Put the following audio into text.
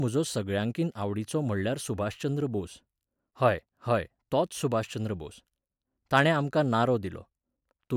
म्हजो सगळ्यांकीन आवडीचो म्हणल्यार सुभाषचंद्र बोस. हय, हय, तोच सुभाषचंद्र बोस. ताणे आमकां नारो दिलो,